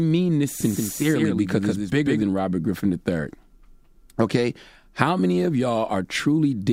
mean this sincerely because it's bigger than Robert Griffin III. Okay? How many of y'all are truly